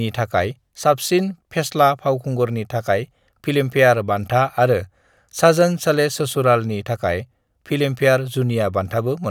नि थाखाय साबसिन फेस्ला फावखुंगुरनि थाखाय फिल्मफेयार बान्था आरो 'साजन चले ससुराल' नि थाखाय फिल्मपेयार जुनिया बान्थाबो